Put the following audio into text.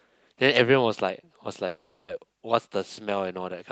then everyone was like was like what's the smell and all that